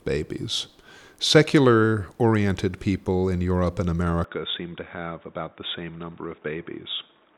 babies. Secular oriented people in Europe and America seem to have about the same number of babies.